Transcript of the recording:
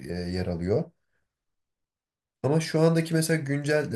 e, yer alıyor. Ama şu andaki mesela güncel